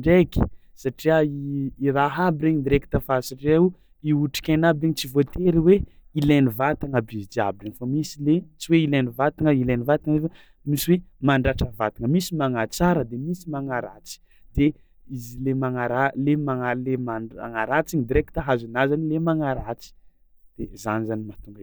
ndraiky satria i i raha aby regny direkta fa azo satria o io otrikaina aby igny tsy voatery hoe ilain'ny vatagna aby izy jiaby regny fao misy le tsy hoe ilain'ny vatana ilain'ny vatana i fa misy hoe mandratra vatagna, misy magnatsara de misy magnaratsy de izy le magnara- le magna- le mandr- agnaratsy igny direkta hazonà zany le magnaratsy de zany zany mahatonga